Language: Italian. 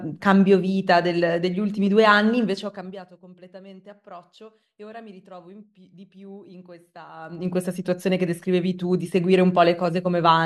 cambio vita del- degli ultimi due anni, invece ho cambiato completamente approccio e ora mi ritrovo in pi- di più in questa, in questa situazione che descrivevi tu, di seguire un po' le cose come